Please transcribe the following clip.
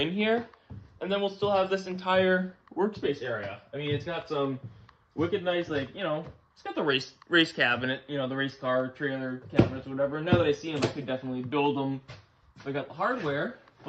in here, and then we'll still have this entire workspace area. I mean, it's got some wicked nice, like, you know, it's got the race race cabinet, you know, the race car trailer cabinets, whatever. now that I see them, I could definitely build them. I got the hardware,